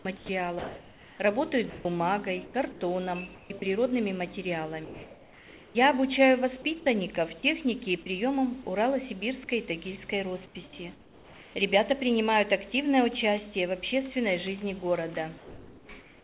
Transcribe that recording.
материалов, работают бумагой, картоном и природными материалами. Я обучаю воспитанников технике и приемам Урало-Сибирской и Тагильской росписи – ребята принимают активное участие в общественной жизни города.